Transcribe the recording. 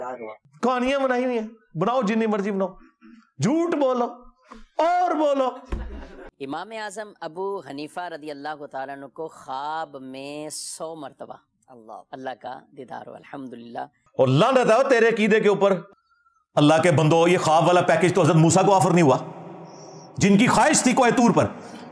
دیدار ہوا کہانیاں بنائی ہوئی ہیں بناؤ جنی مرضی بناؤ جھوٹ بولو اور بولو امام اعظم ابو حنیفہ رضی اللہ تعالیٰ عنہ کو خواب میں سو مرتبہ اللہ اللہ کا دیدار ہوا الحمدللہ اور لانت ہے تیرے عقیدے کے اوپر اللہ کے بندو یہ خواب والا پیکج تو حضرت موسیٰ کو آفر نہیں ہوا جن کی خواہش تھی تور پر